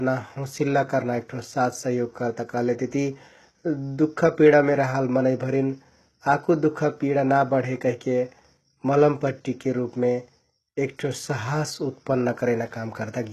हौंसिल्ला करना एक ठो साथ सहयोग करता कहलेतिति दुख पिडामे रहल मनैंभरिन आकु दुख पिडा ना बढे कहिके मलम पट्टिके रुपमे एक ठो साहास उत्पन्‍न करैना काम करता